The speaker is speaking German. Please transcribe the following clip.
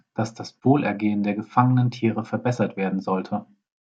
dass das Wohlergehen der gefangenen Tiere verbessert werden sollte.